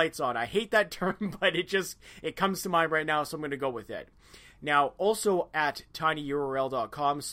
lights on. I hate that term, but it just it comes to mind right now, so I'm going to go with it. Now, also at tinyurl.com